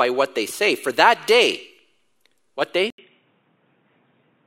by what they say, for that day, what day?